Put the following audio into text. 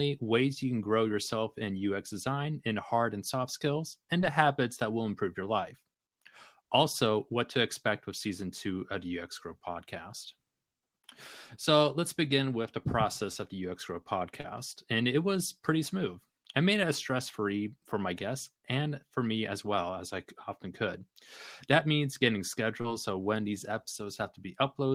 ways you can grow yourself in UX design in hard and soft skills and the habits that will improve your life also what to expect with season two of the UX Growth podcast. So let's begin with the process of the UX Growth podcast. And it was pretty smooth. I made it as stress free for my guests and for me as well as I often could. That means getting schedules so when these episodes have to be uploaded